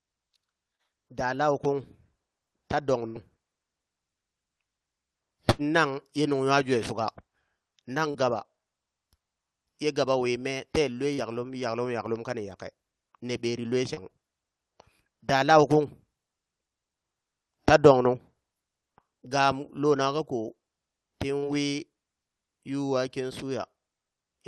Da lau kung ta dong nu tin nang ye nung nwa jwe shuka, nan gaba, ye gaba wi me ten lue yaklum yaklum yaklum yaklum kani yake ne ɓeri lue shang, da lau kung ta dong nu gam lona kako tin wi yu waken suya ye